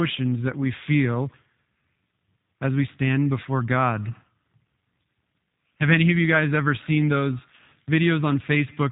emotions that we feel as we stand before God. Have any of you guys ever seen those videos on Facebook